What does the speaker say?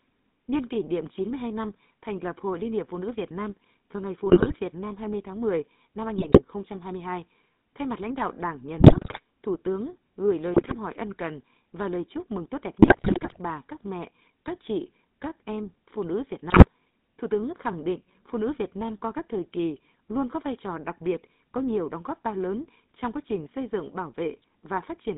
Nhân kỷ niệm 92 năm thành lập Hội Liên hiệp Phụ nữ Việt Nam và Ngày Phụ nữ Việt Nam 20 tháng 10 năm 2022, thay mặt lãnh đạo Đảng, Nhà nước, Thủ tướng gửi lời thăm hỏi ân cần – và lời chúc mừng tốt đẹp nhất tới các bà, các mẹ, các chị, các em phụ nữ Việt Nam. Thủ tướng khẳng định phụ nữ Việt Nam qua các thời kỳ luôn có vai trò đặc biệt, có nhiều đóng góp to lớn trong quá trình xây dựng, bảo vệ và phát triển